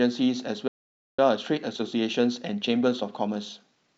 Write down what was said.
agencies as well as trade associations and chambers of commerce